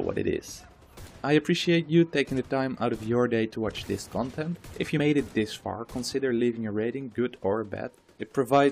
what it is. I appreciate you taking the time out of your day to watch this content. If you made it this far, consider leaving a rating, good or bad. It provides